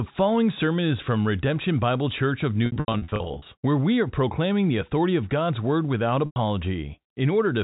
following sermon is from Redemption Bible Church of New Braunfels, where we are proclaiming the authority of God's Word without apology, in order to